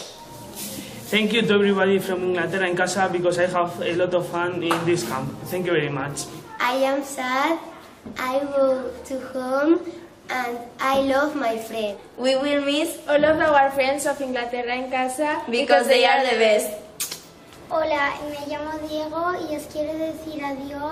Thank you to everybody from Inglaterra in Casa because I have a lot of fun in this camp. Thank you very much. I am sad. I go to home and I love my friend. We will miss all of our friends of Inglaterra en casa because they are the best. Hola, me llamo Diego y os quiero decir adiós